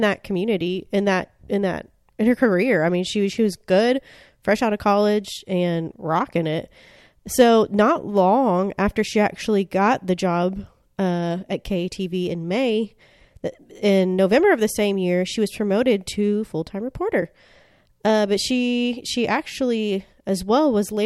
that community, in that in that in her career. I mean, she she was good, fresh out of college and rocking it. So not long after she actually got the job uh, at KATV in May, in November of the same year, she was promoted to full time reporter. Uh, but she she actually as well was later